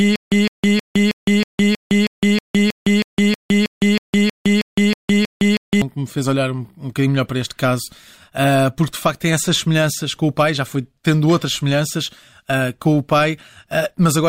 e que me fez olhar um, um bocadinho melhor para este caso, uh, porque de facto tem essas semelhanças com o pai, já foi tendo outras semelhanças uh, com o pai, uh, mas agora